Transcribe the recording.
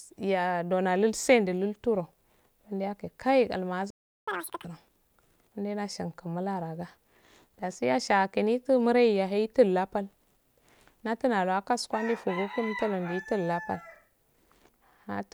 donal lulse du luuturo ande yake kai almazaki wasika kuran hune lashinkun mula raga dasi yasha kami dulmore yale yitulapal natuma alnakaskuli